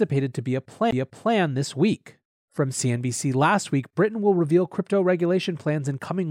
anticipated to be a plan this week. From CNBC last week, Britain will reveal crypto regulation plans in coming